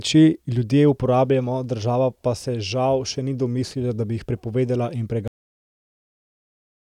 reči ljudje uporabljamo, država pa se, žal, še ni domislila, da bi jih prepovedala in preganjala.